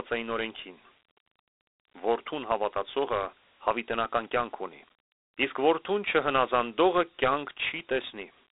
Աստվածային օրենքին։ Որդուն հավատացողը հավիտենական կյանք ունի, իսկ որդուն չհնազանդողը կյանք չի տեսնի։